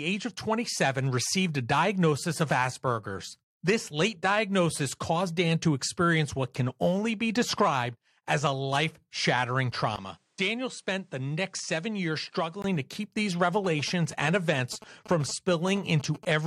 age of 27, received a diagnosis of Asperger's. This late diagnosis caused Dan to experience what can only be described as a life shattering trauma. Daniel spent the next seven years struggling to keep these revelations and events from spilling into